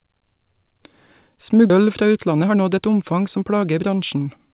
Smuglingen øl fra utlandet har nådd et omfang som plager bransjen.